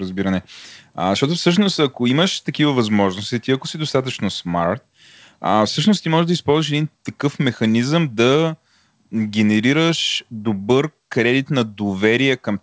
разбиране. А, защото всъщност, ако имаш такива възможности, ти ако си достатъчно смарт, а, всъщност ти можеш да използваш един такъв механизъм да генерираш добър кредит на доверие към